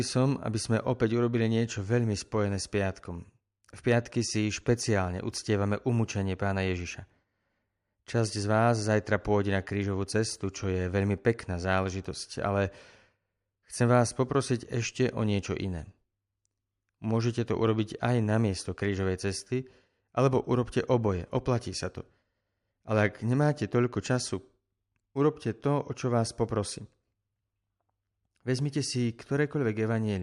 som, aby sme opäť urobili niečo veľmi spojené s piatkom. V piatky si špeciálne uctievame umúčenie pána Ježiša. Časť z vás zajtra pôjde na krížovú cestu, čo je veľmi pekná záležitosť, ale chcem vás poprosiť ešte o niečo iné. Môžete to urobiť aj na miesto krížovej cesty, alebo urobte oboje, oplatí sa to. Ale ak nemáte toľko času, urobte to, o čo vás poprosím. Vezmite si ktorékoľvek evanielium,